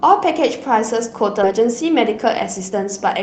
all package prices quoted emergency medical assistance but